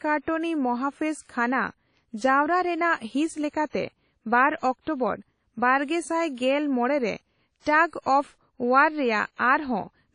McCartney ᱢᱚᱦᱟᱯᱷᱮᱡ ᱠᱷᱟᱱᱟ ᱡᱟᱣᱨᱟ ᱨᱮᱱᱟᱜ ᱦᱤᱸᱥ ᱞᱮᱠᱟᱛᱮ ᱵᱟᱨ ᱚᱠᱴᱳᱵᱚᱨ ᱵᱟᱨᱜᱮᱥᱟᱭ ᱜᱮᱞ ᱢᱚᱲᱮ ᱨᱮ ᱴᱟᱜ ᱚᱯᱷ ᱳᱣᱟᱨ ᱨᱮᱭᱟᱜ ᱟᱨ ᱦᱚᱸ